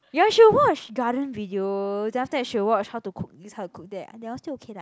ya she will watch garden video then after that she will watch how to cook this how to cook that that one still okay